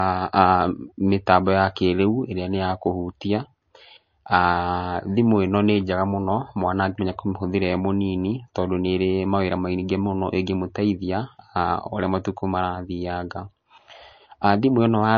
mĩtambo ya kĩrĩu ĩrĩa nĩ ya kũhutia. Thimũ ĩno nĩ njega mũno mwana angĩmenya kũmĩhũthĩra e mũnini tondũ nĩ ĩrĩ mawĩra maingĩ mũno ĩngĩmũteithia o ũrĩa matukũ marathianga. Thimũ ĩno wa